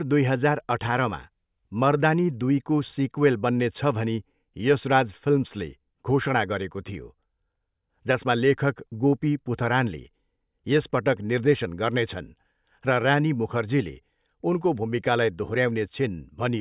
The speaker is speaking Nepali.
दुई हजार अठारमा, मर्दानी दुईको सिक्वेल बन्नेछ भनी यशराज फिल्म्सले घोषणा गरेको थियो, जसमा लेखक गोपी पुथरानले यस पटक निर्देशन गर्नेछन्, र रानी मुखर्जीले उनको भूमिकालाई दोहोऱ्याउने छिन्